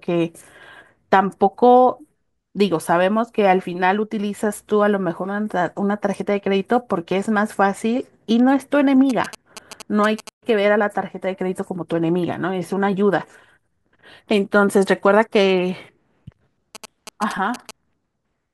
porque tampoco, digo, sabemos que al final utilizas tú a lo mejor una, tar- una tarjeta de crédito porque es más fácil y no es tu enemiga. No hay que ver a la tarjeta de crédito como tu enemiga, ¿no? Es una ayuda. Entonces, recuerda que, ajá,